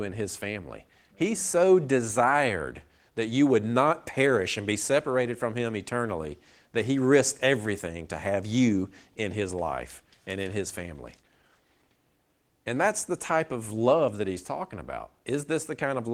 in His family. He so desired that you would not perish and be separated from Him eternally that he risked everything to have you in his life and in his family. And that's the type of love that he's talking about. Is this the kind of